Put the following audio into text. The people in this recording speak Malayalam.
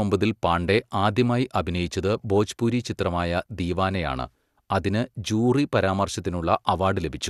പാണ്ഡെ ആദ്യമായി അഭിനയിച്ചത് ഭോജ്പുരി ചിത്രമായ ദീവാനയാണ്, അതിന് ജൂറി പരാമർശത്തിനുള്ള അവാഡ് ലഭിച്ചു.